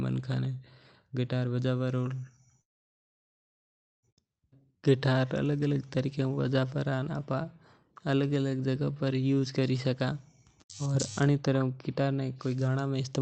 मंका